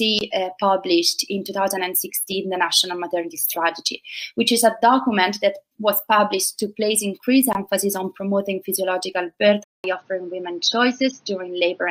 uh, published in 2016 the National Maternity Strategy, which is a document that was published to place increased emphasis on promoting physiological birth by offering women choices during labor